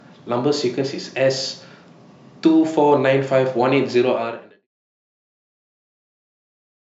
Number sequence IS S two four nine five one eight Zero R and Date of birth IS twenty three August nineteen